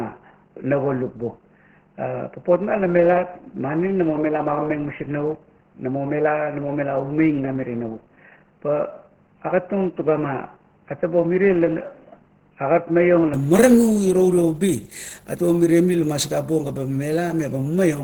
nap o lukbuk. Papot ma la melat mani la namot mela magagameng misik navuap, mela namo mela umeang na misik navup. Pa agat tung tuga ma, atabo mire la agat maiong la maranu iro uro ubi, meremi la masagabung gaba mela, meba mumaiong